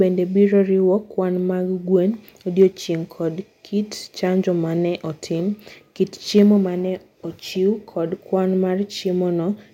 bende biro riwo kwan mag gwen, odiechieng' kod kit chanjo ma ne otim, kit chiemo ma ne ochiw kod kwan mar chiemono,